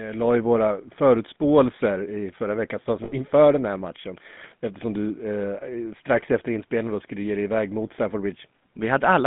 eh, la ju våra förutspåelser i förra veckans avsnitt inför den här matchen. Eftersom du eh, strax efter inspelningen då skulle ge dig iväg mot Stamford Bridge. Vi hade alla